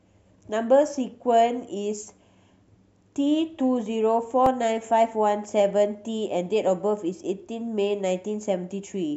number sequence is T two zero four nine five one seven T and date of birth is eighteen May nineteen seventy three